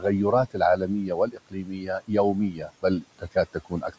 التغيرات العالميه والاقليميه يوميه بل تكاد تكون اكثر